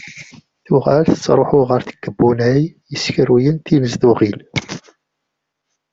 Tuɣal tettruḥu ɣer tkebbunay yessekruyen tinezduɣin.